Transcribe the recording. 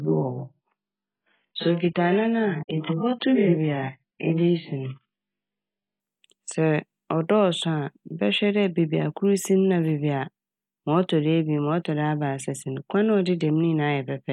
bi wɔ hɔ. Sɛ okitsa anan a edze bɔto beebi a ede esi no, sɛ ɔdɔɔso a bɛhwɛ dɛ beebi a kor si n' na beebi a ma ɔtɔ ebien, ma ɔtɔ do abaasa si no kwan a ɔdededa mu ne nyinaa yɛ